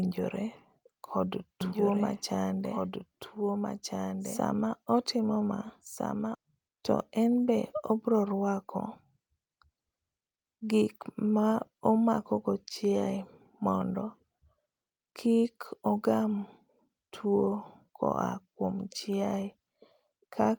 owinjo kod two machande. Sama otimo ma, to enbe obiro rwako gik ma omako go chiae, mondo kik ogam two koa kuom chiae. Kaka